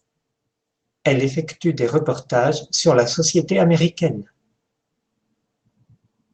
Elle effectue des reportages sur la société américaine.